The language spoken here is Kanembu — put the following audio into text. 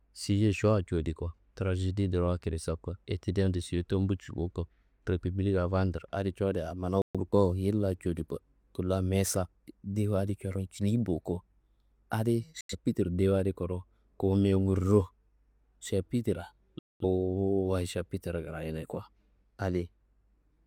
suje šuwa codi ko: « Tranjedi de Ruwa Kristof ko, Etidian de Suweto boci bo ko, Republik a vadre adi codia amana ngurkuwo yilla codi ko, tulla Me sal tiwa adi coron culi bo ko.» Adi šapitir dewu adi kuru kawu mewu n wuriro šapitirra nduwu wayi šapitirra krayine ko. Adi